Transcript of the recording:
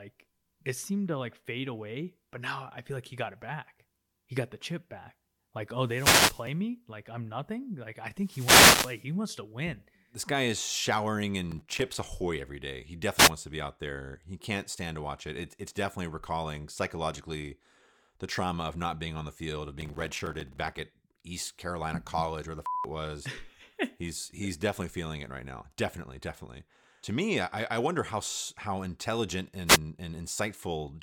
like, it seemed to like fade away. But now I feel like he got it back. He got the chip back. Like, oh, they don't want to play me. Like I'm nothing. Like I think he wants to play. He wants to win. This guy is showering in Chips Ahoy every day. He definitely wants to be out there. He can't stand to watch it. it it's definitely recalling psychologically the trauma of not being on the field, of being redshirted back at East Carolina College or the f- it was. he's he's definitely feeling it right now. Definitely, definitely. To me, I, I wonder how how intelligent and, and insightful